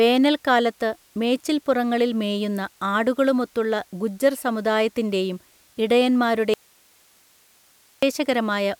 വേനൽക്കാലത്ത്, മേച്ചിൽപ്പുറങ്ങളിൽ മേയുന്ന ആടുകളുമൊത്തുള്ള ഗുജ്ജർ സമുദായത്തിന്റെയും ഇടയൻമാരുടെയും ആവേശകരമായ